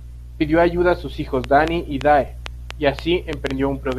Pidió ayuda a sus hijos Danny y Dae, y así emprendió un